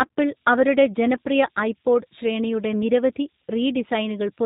apple അവരുടെ ജനപ്രിയ iPod ശ്രേണിയുടെ നിരവധി റീ ഡിസൈനുകൾ